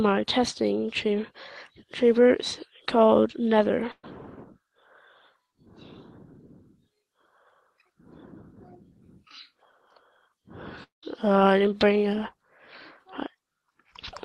my testing chamber, chambers called Nether. Uh, I didn't bring a...